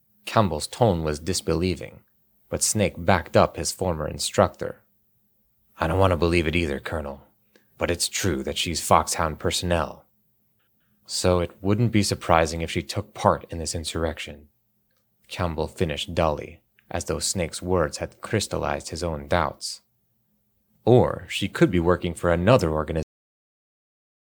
Campbell's tone was disbelieving, but Snake backed up his former instructor. I don't want to believe it either, Colonel, but it's true that she's Foxhound personnel. So it wouldn't be surprising if she took part in this insurrection. Campbell finished dully, as though Snake's words had crystallized his own doubts. Or she could be working for another organization,